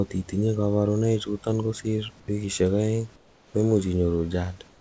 itinyei kaborunoik chuton kosir wekisiek oeng, koimuch inyoru GERD